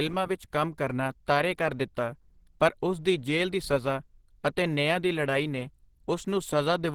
ਫ਼ਿਲਮਾਂ ਵਿੱਚ ਕੰਮ ਕਰਨਾ ਤਾਰੇ ਕਰ ਦਿੱਤਾ, ਪਰ ਉਸ ਦੀ ਜੇਲ੍ਹ ਦੀ ਸਜ਼ਾ ਅਤੇ ਨਿਆਂ ਲਈ ਲੜਾਈ ਨੇ ਉਸ ਨੂੰ ਸਜ਼ਾ